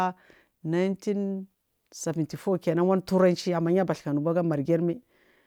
nineteen seventy four jan wanu turanci amma yabasika nubaga margirmai